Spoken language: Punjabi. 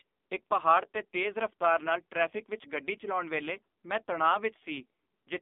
ਇੱਕ ਪਹਾੜ 'ਤੇ ਤੇਜ਼ ਰਫ਼ਤਾਰ ਨਾਲ ਟ੍ਰੈਫਿਕ ਵਿੱਚ ਗੱਡੀ ਚਲਾਉਣ ਵੇਲੇ ਮੈਂ ਤਣਾਅ ਵਿੱਚ ਸੀ ਜਿੱਥੇ